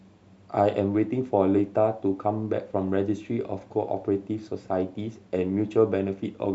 I am waiting for Leitha to come back from Registry of Co Operative Societies and Mutual Benefit